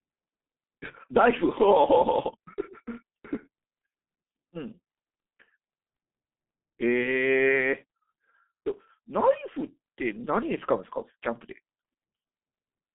ナイフ、ほうほうほうん。うん。ええでナイフって何に使うんですかキャンプで。